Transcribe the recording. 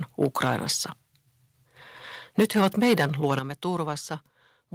Ukrainassa. Nyt he ovat meidän luonamme turvassa –